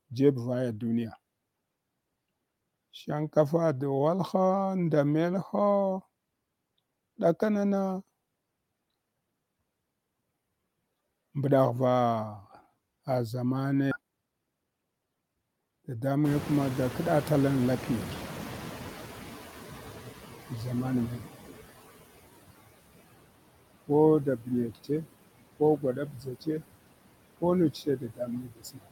Jebvaya duniya shakafa daghwalha nda melha dakamana mbdughva a lan lapiyir ʒarnarnyane ko da binekche ko givadabdx;a che ko cuch sai dadamung da snata